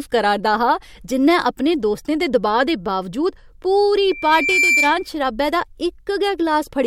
करा 'रदा हा जि'न्नै अपने दोस्तें दे दबाऽ दे बावजूद पूरी पार्टी दे दुरान शराबै दा इक गै ग्लास